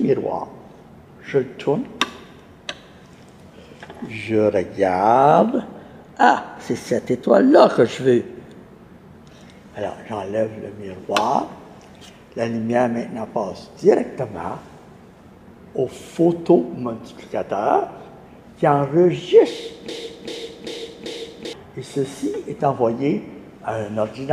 miroir. Je tourne. Je regarde. Ah, c'est cette étoile-là que je veux. Alors, j'enlève le miroir. La lumière maintenant passe directement au photomultiplicateur qui enregistre et ceci est envoyé à un